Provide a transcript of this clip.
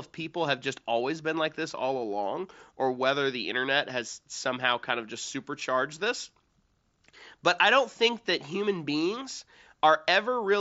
if people have just always been like this all along or whether the internet has somehow kind of just supercharged this. But I don't think that human beings are ever really